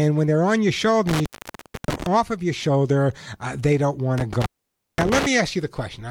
when they're on your shoulder off of your shoulder, uh, they don't want me ask you the question.